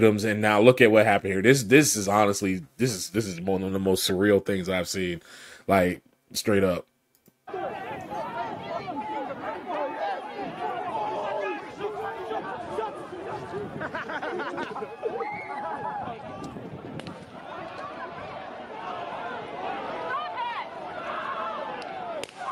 freedoms and now look at what happened here. This this is honestly this is this is one of the most surreal things I've seen. Like straight up.